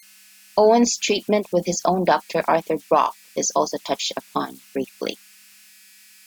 Owen's treatment with his own doctor, Arthur Brock, is also touched upon briefly.